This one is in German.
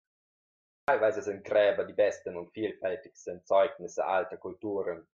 Teilweise sind Gräber die besten und vielfältigsten Zeugnisse alter Kulturen.